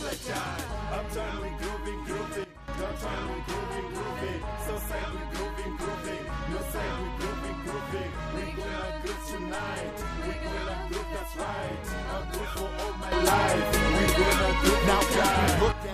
till i die uptown we grooving grooving downtown we grooving grooving southside we grooving grooving northside we grooving grooving we gonna groove tonight we gonna groove that's right i'll groove for all my life we gonna groove now guys look